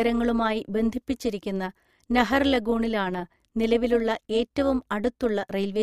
നഗരങ്ങളുമായി ബന്ധിപ്പിച്ചിരിക്കുന്ന നഹർലഗൂണിലാണ് നിലവിലുള്ള ഏറ്റവും അടുത്തുള്ള റെയിൽവേ